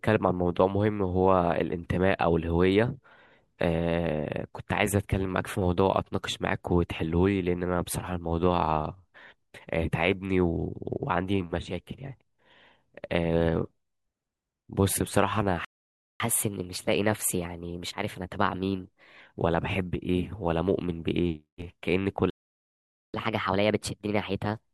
هنتكلم عن موضوع مهم وهو الانتماء او الهوية آه كنت عايز اتكلم معاك في موضوع اتناقش معاك وتحلهولي لان انا بصراحة الموضوع آه تعبني و... وعندي مشاكل يعني آه بص بصراحة انا حاسس اني مش لاقي نفسي يعني مش عارف انا تبع مين ولا بحب ايه ولا مؤمن بايه كأن كل حاجة حواليا بتشدني ناحيتها